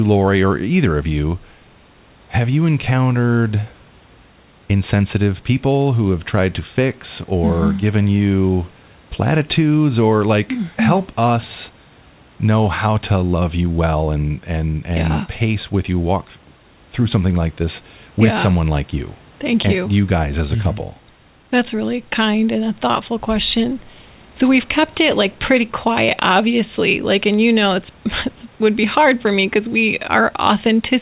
Laurie, or either of you, have you encountered insensitive people who have tried to fix or mm-hmm. given you platitudes or like mm-hmm. help us know how to love you well and and and yeah. pace with you walk through something like this with yeah. someone like you. Thank you. you guys as a mm-hmm. couple. That's really kind and a thoughtful question. So we've kept it like pretty quiet, obviously. Like, and you know, it's it would be hard for me because we our authenticity